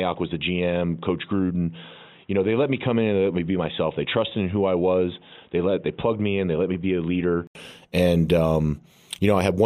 Mayock was the GM, Coach Gruden. You know, they let me come in and they let me be myself. They trusted in who I was. They let they plugged me in. They let me be a leader. And um, you know, I had one